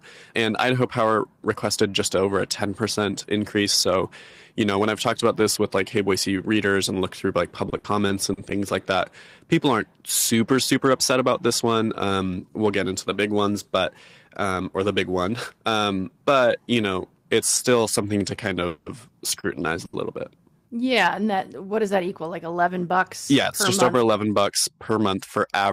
And Idaho Power requested just over a 10% increase. So, you know, when I've talked about this with like Hey Boise readers and looked through like public comments and things like that, people aren't super, super upset about this one. Um, we'll get into the big ones, but, um, or the big one. Um, but, you know, it's still something to kind of scrutinize a little bit. Yeah, and that what does that equal? Like eleven bucks. Yeah, it's just month? over eleven bucks per month for